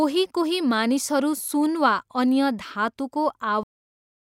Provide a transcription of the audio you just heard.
कोही कोही मानिसहरू सुन वा अन्य धातुको